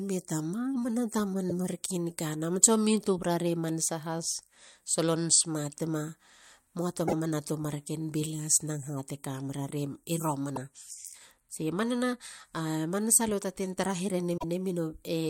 ta mamana ta marken ka. So. tsomi tuburara manasa has solon smatima muatu mamanu ken bilas na ha te kamerire romana. E manana i manasa